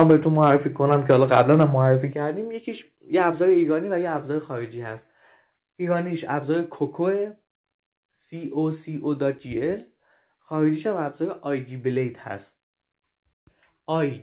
بهتون معرفی کنم که حالا قبلا هم معرفی کردیم یکیش یه ابزار ایرانی و یه ابزار خارجی هست ایرانیش ابزار کوکو COCO.GL خارجیش هم ابزار IG بلید هست